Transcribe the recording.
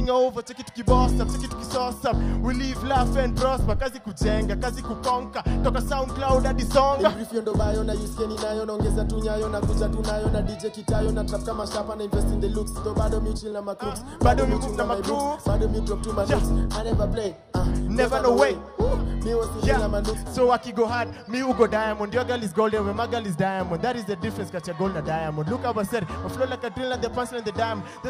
over take it to kiboss up take it to kisoss up we live laugh and prosper kazi kujenga kazi kukonka toka sound cloud hadi songa if you ndo bayo na iskeni nayo naongeza tu nyayo na kuja tu nayo na DJ kitayo na trap kama shapa na invest in the looks ndo bado mi chill na ma crooks ah, bado mi chill na ma crooks bado mi drop to my looks I never play uh, never no way me was yeah. na ma looks so aki go hard me ugo diamond your girl is gold and my girl is diamond that is the difference kati ya gold na diamond look how I said my flow like a drill and the and the diamond there's